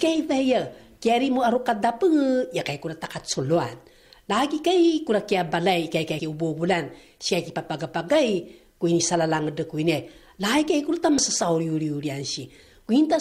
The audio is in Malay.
kai ve ye kiari mu aru ka da pung ya kai kuro ta ka tsuluan lagi kai kuro kia balai kai kai ki ubu bulan shi ki papaga pagai kuini salalang de kuini eh. lai ke ikul ta mas sauri uri uri ansi kuin ta